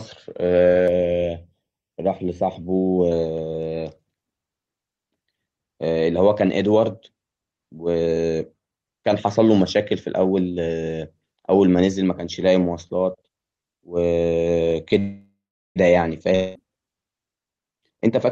مصر آه، راح لصاحبه آه، آه، اللي هو كان ادوارد وكان حصل له مشاكل في الاول آه، اول ما نزل ما كانش لاقي مواصلات وكده يعني فاهم انت